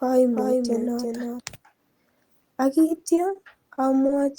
koimutyia noton, akitia amwachi